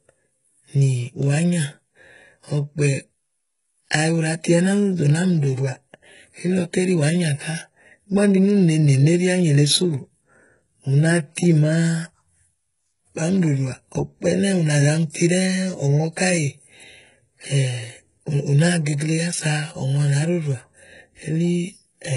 nì wàá nyà, ɔ̀kpɛ̀ɛ̀, kayi ù ɖa ti ɛnɛ́ ónó do nàáa mì ɖòɖòàà. Elílɔké ɖí wàányà ká. ígbɔ úni ɖi ni úni nèe nènè íɖi ányi èle súù, ù na ti màa bàáá mi ɖòɖòàà. ɔ̀kpɛ̀ ɛnɛ́ɛ̀ ú nà za mi ti ɖɛ́ɛ́, ɔ̀ŋɔ káèè ù nàáa gegle kása ɔ̀ŋɔ nàá ɖoɖòà. Eli